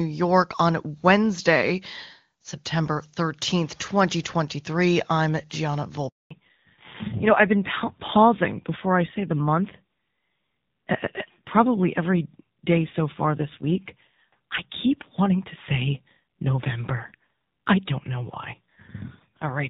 York on Wednesday, September 13th, 2023. I'm Gianna Volpe. You know, I've been pa- pausing before I say the month, uh, probably every day so far this week. I keep wanting to say November. I don't know why. All right,